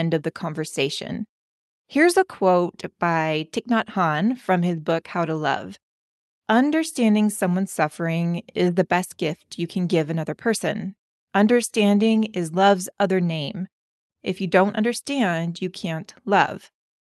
end of the conversation? Here's a quote by Thich Nhat Hanh from his book, How to Love. Understanding someone's suffering is the best gift you can give another person. Understanding is love's other name. If you don't understand, you can't love.